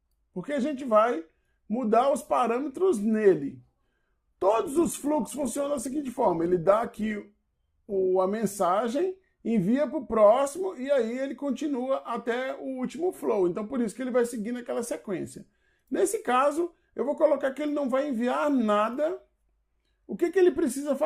porque a gente vai mudar os parâmetros nele. Todos os fluxos funcionam da seguinte forma: ele dá aqui o, a mensagem, envia para o próximo e aí ele continua até o último flow. Então, por isso que ele vai seguir naquela sequência. Nesse caso, eu vou colocar que ele não vai enviar nada. O que, que ele precisa